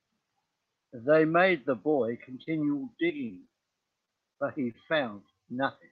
They made the boy continue digging, but he found nothing.